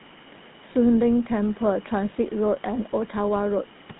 Soon Leng Temple Transit Road and Ottawa Road